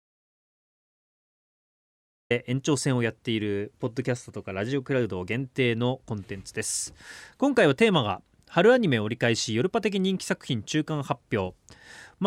で延長戦をやっているポッドキャストとかラジオクラウド限定のコンテンツです今回はテーマが春アニメ折り返しヨルパ的人気作品中間発表ま